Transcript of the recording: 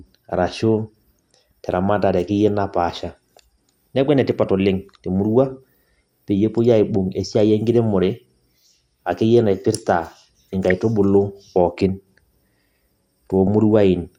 arashu teramatare akeyie napaasha. Neeku enetipat oleng' temurua peyie epoi aibung esiai enkiremore akeyie naipirta inkaitubulu pookin toomuruain